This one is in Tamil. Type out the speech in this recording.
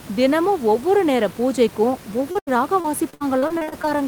தினமும் ஒவ்வொரு நேர பூஜைக்கும் ஒவ்வொரு ராகம் வாசிப்பாங்களாம் மேளக்காரங்க!